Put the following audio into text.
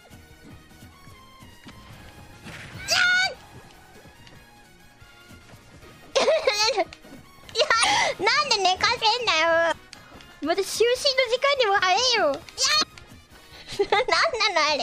また就寝の時間でも早いよやめてよなんなのあれ